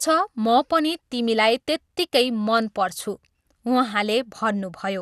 छ, म पनि तिमीलाई त्यतिकै मन पर्छु, उहाँले भन्नुभयो।